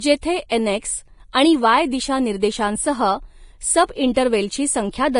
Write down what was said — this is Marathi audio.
जेथे एन एक्स आणि वाय दिशानिर्देशांसह सबइंटरवेलची संख्या